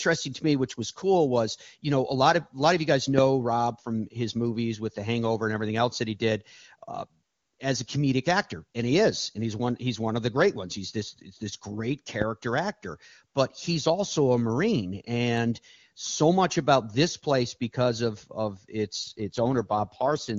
interesting to me, which was cool, was you know a lot of a lot of you guys know Rob from his movies with The Hangover and everything else that he did. Uh, as a comedic actor, and he is, and he's one he's one of the great ones. He's this this great character actor, but he's also a Marine, and so much about this place because of of its its owner Bob Parsons